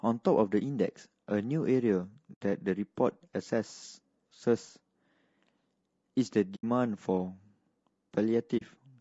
on top of the index a new area that the report assess is the demand for palliative